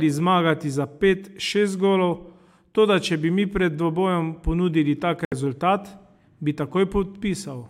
zmagati za pet, šest golov, toda če bi mi pred dvobojem ponudili tak rezultat, bi takoj podpisal.